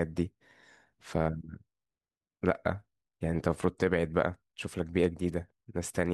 دي فلا يعني انت المفروض تبعد بقى تشوف لك بيئة جديدة ناس تانية